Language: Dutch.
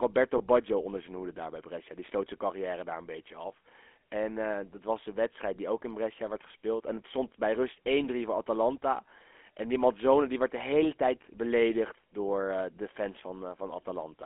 Roberto Baggio onder zijn hoede daar bij Brescia. Die sloot zijn carrière daar een beetje af. En eh, dat was de wedstrijd die ook in Brescia werd gespeeld. En het stond bij rust 1-3 voor Atalanta. En die Mazzone die werd de hele tijd beledigd door eh, de fans van, eh, van Atalanta.